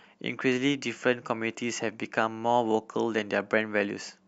increasingly different communities have become more vocal than their brand values